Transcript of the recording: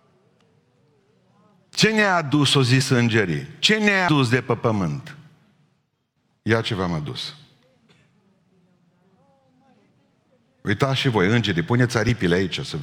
Ce ne-a adus, o zis îngerii? Ce ne-a adus de pe pământ? Ia ce v-am adus. Uitați și voi, îngerii, puneți aripile aici să